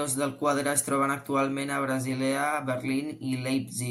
del quadre es troben actualment a Basilea, Berlín i Leipzig.